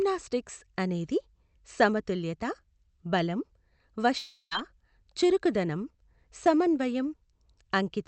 gymnastics అనేది సమతుల్యత, బలం, వశ్యత, చురుకుదనం, సమన్వయం,